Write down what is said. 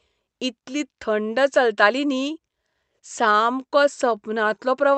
इतली थंड चलताली न्ही, सामको सपनांतलो